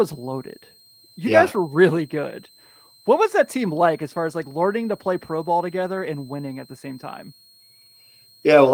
was loaded. You yeah. guys were really good. What was that team like as far as like learning to play pro ball together and winning at the same time? Yeah, well,